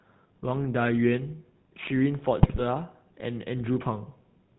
Wang Dayuan Shirin Fozdar and Andrew Phang